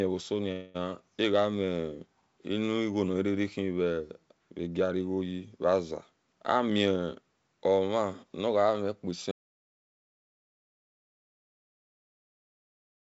omioma ohinivamiesi oghon